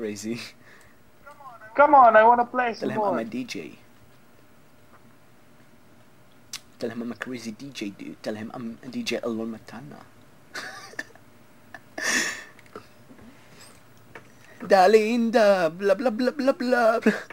Crazy. Come on, I wanna play some Tell him more. I'm a DJ. Tell him I'm a crazy DJ, dude. Tell him I'm a DJ Alon Matana. Dalinda, blah blah blah blah